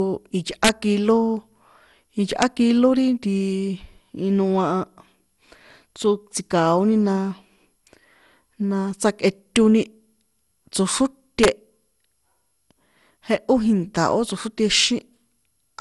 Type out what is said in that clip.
iyꞌá kilo, iyꞌá kilo ri ntiiii, inoa a, tso tsi̱ka̱oni na, na tsaketoni tsoxróte, jehó jìnṭa̱ ó tsoxrótexín